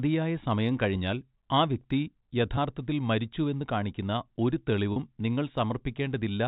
മതിയായ സമയം കഴിഞ്ഞാൽ ആ വ്യക്തി യഥാർത്ഥത്തിൽ മരിച്ചുവെന്ന് കാണിക്കുന്ന ഒരു തെളിവും നിങ്ങൾ സമർപ്പിക്കേണ്ടതില്ല